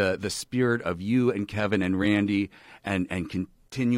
the, the spirit of you and Kevin and Randy and, and continuing